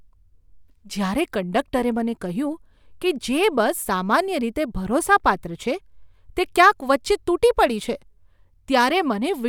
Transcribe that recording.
જ્યારે કંડક્ટરે મને કહ્યું કે જે બસ સામાન્ય રીતે ભરોસાપાત્ર છે તે ક્યાંય વચ્ચે તૂટી પડી છે ત્યારે મને